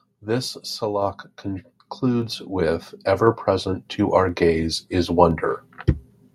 This salok concludes with: Ever present to our gaze is wonder.